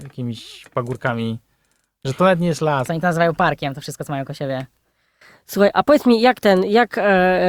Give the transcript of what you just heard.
jakimiś pagórkami, że to nawet nie jest las, oni to nazywają parkiem, to wszystko, co mają ko siebie. Słuchaj, a powiedz mi, jak ten, jak, e, e